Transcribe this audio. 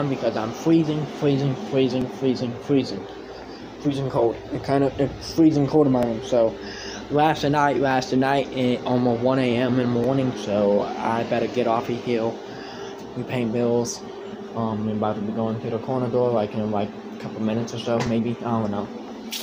because I'm freezing, freezing, freezing, freezing, freezing, freezing cold. It kind of it's freezing cold in my room. So last night, last night, it eh, almost 1 a.m. in the morning. So I better get off of here. We paying bills. Um, I'm about to be going through the corner door like in like a couple minutes or so, maybe. I don't know.